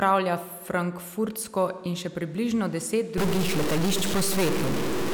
upravlja frankfurtsko in še približno deset drugih letališč po svetu.